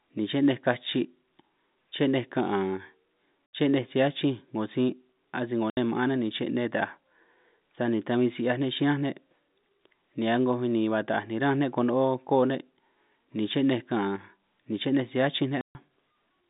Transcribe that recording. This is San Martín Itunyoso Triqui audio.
ni chinej kachi' chinej ka'an chinej si hiachinj, 'ngo sin' asi 'ngo nej ma'an ne' ni chine' ta'aj sani ta bin si 'hiaj ne' chiñán ne', ni a'ngo bin ni ba ta'aj ni ranj ne' kono'o ko'o ne' ni chinej ka'an ni chinej si hiachinj ne' áj.